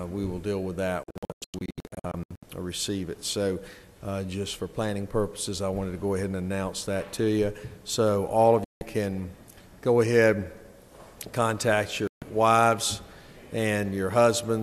we will deal with that once we um, receive it. So. Uh, Just for planning purposes, I wanted to go ahead and announce that to you. So all of can go ahead, contact your wives and your husbands,